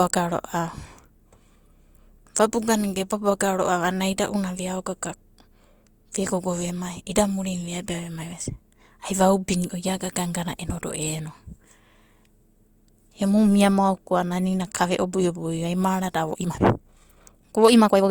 e'babaga roava. Vabugana e'babaga roava a'anana aida'ura ve'aogaga'a ve'gogo vemai, idamaurina ve'abia vemai, ve'sia va'ibinio ai ia'agoganai, gana enodo eno, emu mia maokuna anina ve'o ai marana da'voima ko ai vo'ima a'anana